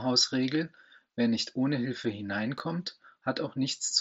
Baumhausregel: Wer nicht ohne Hilfe hineinkommt, hat auch nichts zu